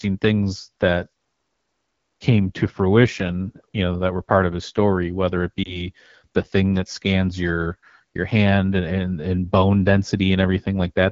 things that came to fruition, you know, that were part of his story, whether it be the thing that scans your your hand and, and, and bone density and everything like that